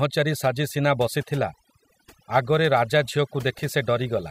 ବ୍ରହ୍ମଚାରୀ ସାଜି ସିନା ବସିଥିଲା, ଆଗରେ ରାଜାଝିଅକୁ ଦେଖି ସେ ଡରିଗଲା